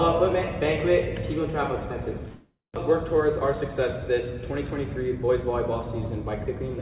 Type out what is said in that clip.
equipment, banquet, and travel expenses. us work towards our success this 2023 boys volleyball season by clicking the